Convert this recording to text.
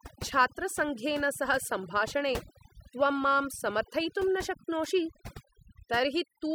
छात्रसङ्घेन सह सम्भाषणे त्वं मां समर्थयितुं न शक्नोषि तर्हि